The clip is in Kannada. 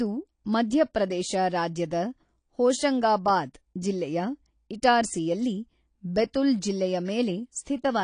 ಮಧ್ಯಪ್ರದೇಶ ರಾಜ್ಯದ ಹೋಶಂಗಾಬಾದ್ ಜಿಲ್ಲೆಯ ಇಟಾರ್ಸಿಯಲ್ಲಿ, ಬೆತುಲ್ ಜಿಲ್ಲೆಯ ಮೇಲೆ ಸ್ಥಿತವಾಗಿದೆ.